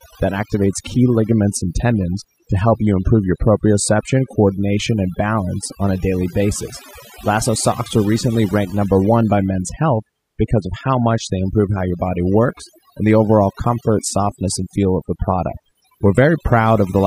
that activates key ligaments and tendons to help you improve your proprioception, coordination, and balance on a daily basis. Lasso socks were recently ranked number one by Men's Health because of how much they improve how your body works and the overall comfort, softness, and feel of the product. We're very proud of the